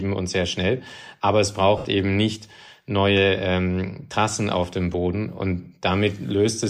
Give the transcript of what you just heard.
und sehr schnell. Aber es braucht eben nicht neue ähm, Trassen auf dem Boden und damit löst es